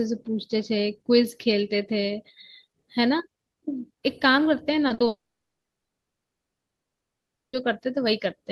से पूछते थे क्विज खेलते थे है ना एक काम करते हैं ना जो करते थे वही करते